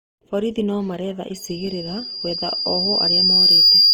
Borithi nomaretha icigĩrĩra gũetha ohwo arĩa morĩte